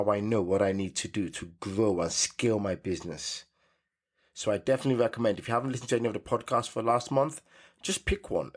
I know what I need to do to grow and scale my business. So I definitely recommend if you haven't listened to any of the podcasts for last month, just pick one